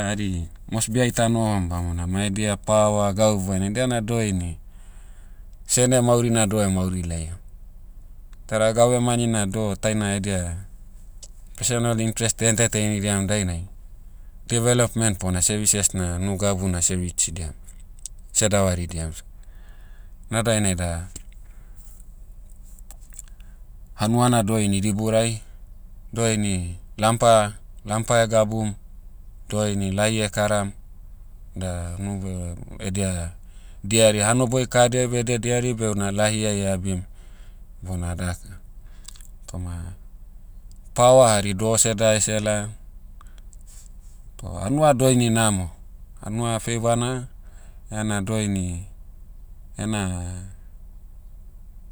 hari mosbi ai tanohom bamona mai edia power gau ibonai. Diana doini, sene maurina doh mauri laiam. Tada gavemani na doh taina edia, personal interest entertain'idiam dainai, development bona services na nu gabu na seh reach'idiam. Seh davaridiam. Na dainai da, hanua na doini diburai, doini lampa- lampa gabum, doini lahi karam, da nube, edia, diari. Hanoboi kahadiai beh edia diari beh una lahi'ai eabim. Bona daka. Toma, power hari doh sedae sela. Power, hanua doini namo. Hanua feivana. Ena doini, ena-